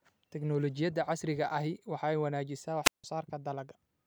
Tiknoolajiyada casriga ahi waxay wanaajisaa wax saarka dalagga.